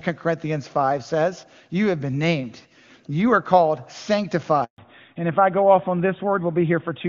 Corinthians 5 says. You have been named. You are called sanctified. And if I go off on this word, we'll be here for two